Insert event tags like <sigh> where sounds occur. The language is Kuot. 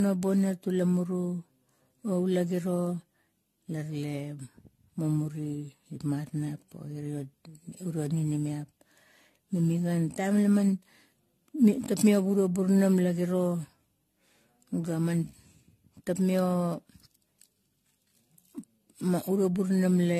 bunat ula muru o ula giro. La rale mumuri lap mat nap. <hesitation> iro urio ninimiap, taim laman tapmio. Gaman tapmio o urio burunam la